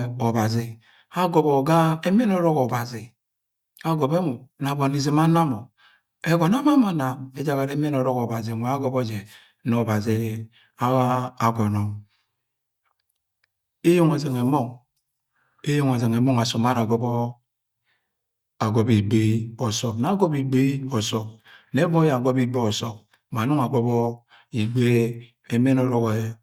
ọbazi. Agọbọ ga ẹmẹn ọrọk obazi. Agọbọ mọ nọ abọni izɨm ana mọ tgọnọ yẹ ama mọ ana, ejak ẹrẹ ẹmẹn ọrọk ọbazi nwẹ agọbọ jẹ yẹnẹ ọbazi nwẹ agọbọ jẹ yẹnẹ ọbazi agọnọ. Eyeng ọzẹ ng ẹmọng. Eyeng ozẹng asọm asọm ara agọbọ igbe ọsọm. Nẹ agọbọ igbei ọsọm. Nẹ ẹvọi yẹ agọbọ igbei ọsọm, ma anọng agọbọ igbei ẹmẹn ọrọk